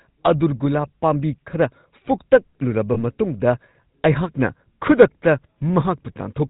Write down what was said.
ꯑꯗꯨꯔꯒꯨꯂꯥꯞ ꯄꯥꯝꯕꯤ ꯈꯔ ꯐꯨꯛꯇꯠꯂꯨꯔꯕ ꯃꯇꯨꯡꯗ ꯑꯩꯍꯥꯛꯅ ꯈꯨꯗꯛꯇ ꯃꯍꯥꯛꯄꯨ ꯇꯥꯟꯊꯣꯛꯈꯤ